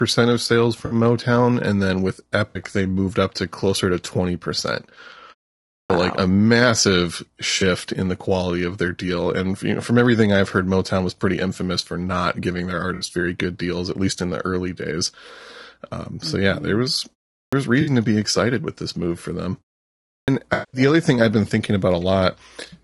of sales from Motown. And then with Epic, they moved up to closer to 20%. wow. like a massive shift in the quality of their deal, and you know, from everything I've heard, Motown was pretty infamous for not giving their artists very good deals, at least in the early days. Um, so yeah, mm-hmm. there was was reason to be excited with this move for them. And I, the other thing I've been thinking about a lot